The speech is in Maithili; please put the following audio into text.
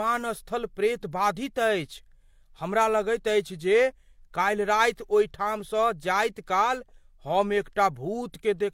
निर्माण स्थल प्रेतबाधित अछि। हमरा लगैत अछि जे काल्हि रात ओहिठाम सँ जाइत काल हम एकटा भूतकेँ